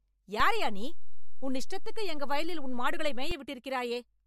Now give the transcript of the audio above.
யாருய்யா நீ? உன் இஷ்டத்துக்கு எங்க வயலில் உன் மாடுகளை மேய விட்டிருக்கிறாயே!